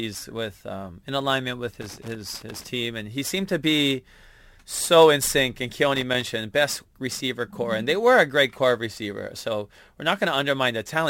he's with um, in alignment with his, his his team, and he seemed to be so in sync. And Keone mentioned best receiver core, and mm-hmm. they were a great core of receiver. So we're not going to undermine the talent,